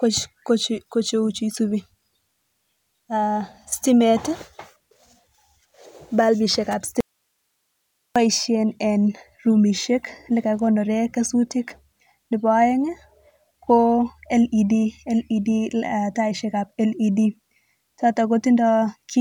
kocheu Chu isubi stimet balbishek ab sitimet kibaishen en rumishek nekakikonoren kesutik Nebo aeng ko led ko taishek ab led choton koitindoi